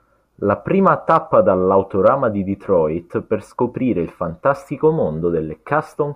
La prima tappa dall'Autorama di Detroit per scoprire il fantastico mondo delle custom